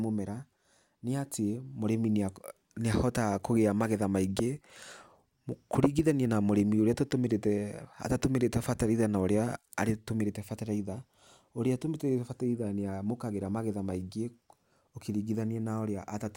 mũmera, nĩatĩ mũrĩmi nĩahotaga kũgĩa magetha maingĩ. Kũringithania na mũrĩmi ũrĩa atatatũmĩrĩte bataraitha na ũrĩa atũmĩrĩte bataraitha, ũrĩa ũtũmĩrĩte bataraitha nĩamukagĩra magetha maingĩ, ũkĩringithania na ũrĩa